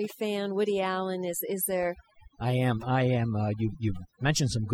fan? Woody Allen is is there? I am. I am. Uh, you've you've mentioned some